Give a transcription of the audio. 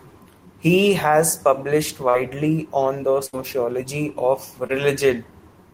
He has published widely on the sociology of religion.